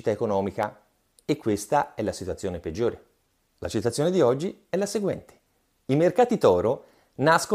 economica. E questa è la situazione peggiore. La citazione di oggi è la seguente. I mercati toro nascono